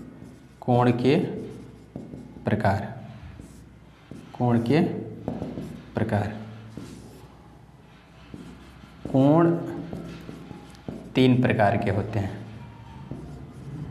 कोण के प्रकार कोण के प्रकार कोण तीन प्रकार के होते हैं